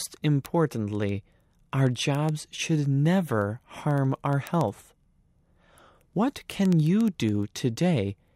importantly, our jobs should never harm our health. What can you do today